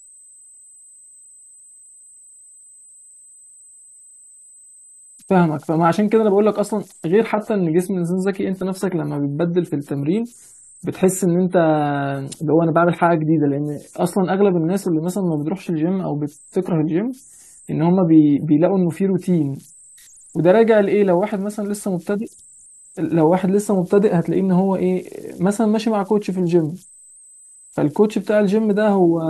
فاهمك فما عشان كده انا بقول لك اصلا غير حتى ان جسم الانسان ذكي انت نفسك لما بتبدل في التمرين بتحس ان انت اللي هو انا بعمل حاجه جديده لان اصلا اغلب الناس اللي مثلا ما بتروحش الجيم او بتكره الجيم ان هما بي... بيلاقوا انه في روتين وده راجع لايه لو واحد مثلا لسه مبتدئ لو واحد لسه مبتدئ هتلاقيه ان هو ايه مثلا ماشي مع كوتش في الجيم فالكوتش بتاع الجيم ده هو